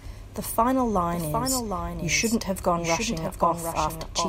The final line is, "You shouldn't have gone rushing